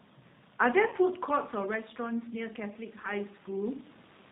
are there food courts or restaurants near Catholic High School